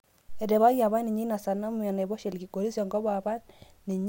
Etipikaki apaninye ina sanamu enaiposha ekiligoris enkop apa ninye